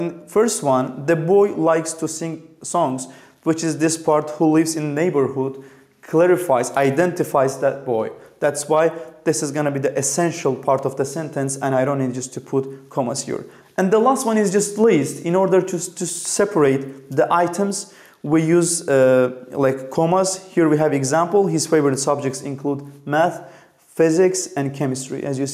in first one, the boy likes to sing songs, which is this part who lives in neighborhood clarifies, identifies that boy. That's why this is going to be the essential part of the sentence and I don't need just to put commas here. And the last one is just list. In order to, to separate the items, we use uh, like commas. Here we have example. His favorite subjects include math, physics, and chemistry. As you